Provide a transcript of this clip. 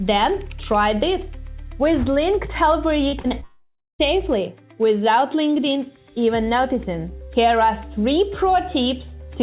Then try this. With Linked Helper, you can safely without LinkedIn even noticing. Here are three pro tips to